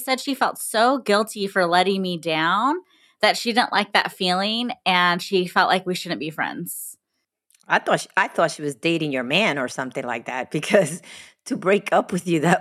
said she felt so guilty for letting me down that she didn't like that feeling and she felt like we shouldn't be friends. I thought she, I thought she was dating your man or something like that because to break up with you that